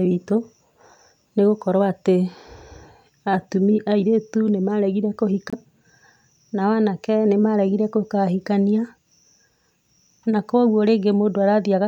witũ, nĩgũkorwo atĩ, atumi airĩtu nĩmaregire kũhika, nao anake nĩmaregire gũkahikania, nakoguo rĩngĩ mũndũ arathiĩ